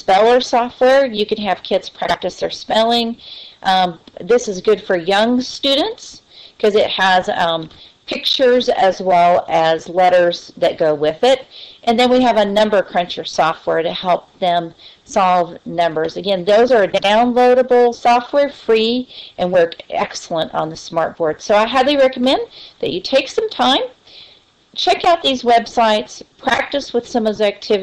speller software. You can have kids practice their spelling. Um, this is good for young students because it has um, pictures as well as letters that go with it. And then we have a number cruncher software to help them solve numbers. Again, those are downloadable software, free, and work excellent on the smartboard. So I highly recommend that you take some time check out these websites, practice with some of the